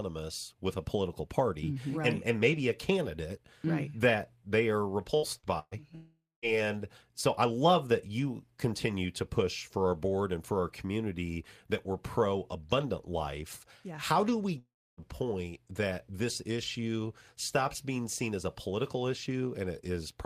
synonymous with a political party mm-hmm. right. and, and maybe a candidate right. that they are repulsed by. And so I love that you continue to push for our board and for our community that we're pro abundant life. Yeah. How do we point that this issue stops being seen as a political issue and it is